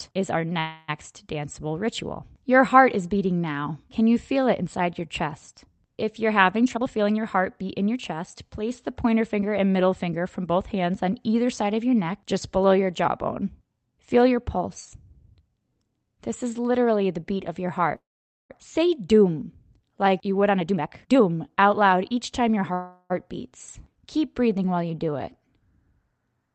is our next danceable ritual. Your heart is beating now. Can you feel it inside your chest? If you're having trouble feeling your heart beat in your chest, place the pointer finger and middle finger from both hands on either side of your neck, just below your jawbone. Feel your pulse. This is literally the beat of your heart. Say doom, like you would on a doumbek. Doom out loud each time your heart beats. Keep breathing while you do it.